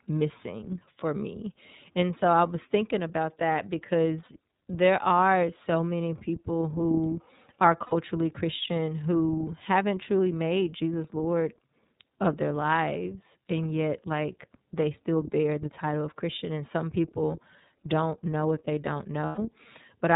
missing for me. And so I was thinking about that because there are so many people who are culturally Christian who haven't truly made Jesus Lord of their lives and yet like they still bear the title of Christian and some people don't know what they don't know. But